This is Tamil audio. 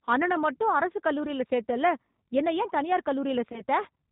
அண்ணன மட்டும் அரசுக் கல்லூரில சேத்தேல்ல, என்னை ஏன் தனியார் கல்லூரில சேத்த?